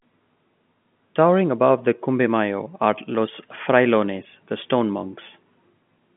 Towering above the Cumbe Mayo, are Los Frailones, the Stone Monks.